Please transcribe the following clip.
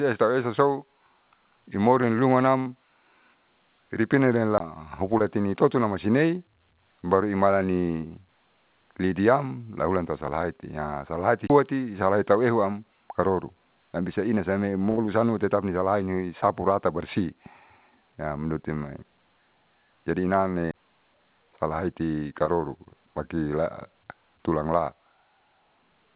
esa taru esa taru esasou imorin rumanam ripinarenla hauhulatinitotonamasinei. Baru imalani liadiam laulan tausalahaiti ya salahaiti siamniakuati salaetauehuam karoro ambisa inataue molusan e tetapni salahaini sapurata barsih, am lutumai jadi inaamne alahaiti karoro pakila tulangla.